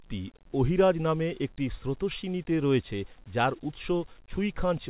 অহিরাজ নামে একটি স্রোতোস্বিনীতে রয়েছে, যার উৎস 'ছুইখাঞ্চ'